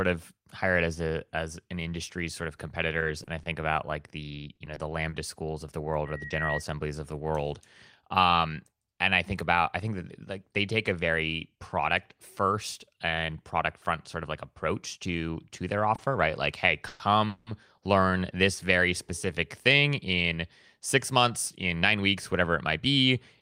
of higher ed as a as an industry sort of competitors, and I think about like the you know the Lambda schools of the world or the General Assemblies of the world. Um, and I think about I think that like they take a very product first and product front sort of like approach to to their offer, right? Like, hey, come learn this very specific thing in six months, in nine weeks, whatever it might be,